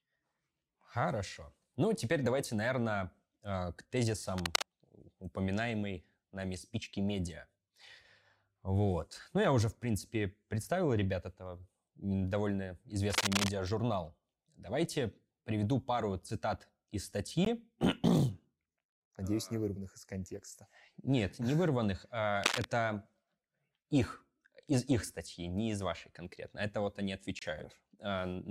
Хорошо. Ну, теперь давайте, наверное, а, к тезисам упоминаемой нами спички медиа. Вот. Ну, я уже, в принципе, представил ребят это довольно известный медиа-журнал. Давайте приведу пару цитат из статьи, Надеюсь, не а. вырванных из контекста. Нет, не вырванных. А, это их, из их статьи, не из вашей конкретно. Это вот они отвечают а, на